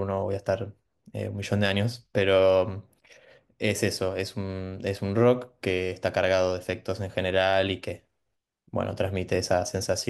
uno voy a estar eh, un millón de años, pero mm, es eso, es un, es un rock que está cargado de efectos en general y que, bueno, transmite esa sensación